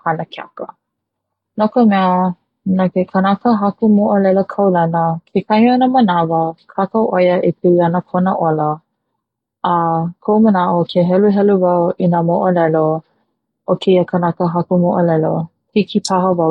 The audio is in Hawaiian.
hana keaka, no ka mea no ke kanaka haku moʻolelo kaulana kekahi ona manawa kākau ʻoia e pili ana kona ola a koʻu manaʻo ke heluhelu wau ina moʻolelo o keia kanaka haʻi moʻolelo hiki paha wau